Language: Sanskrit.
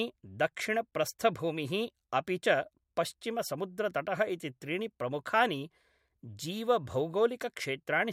दक्षिणप्रस्थभूमिः अपि च पश्विमसमुद्रतटः इति त्रीणि प्रमुखानि जीवभौगोलिकक्षेत्राणि